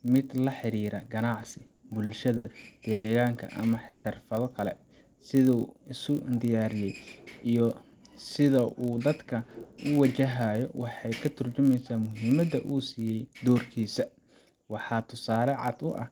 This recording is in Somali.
mid la xiriira ganacsiga, bulshada, deegaanka ama xirfado kale. Sida uu isu diyaariyay iyo sida uu dadka u wajahayo waxay ka tarjumaysaa muhiimadda uu siiyay doorkiisa. Waa tusaale cad oo ah